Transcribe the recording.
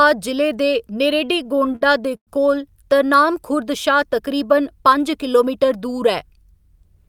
जि'ले दे नेरेडीगोंडा दे कोल तरनाम खुर्द शा तकरीबन पंज किलोमीटर दूर ऐ।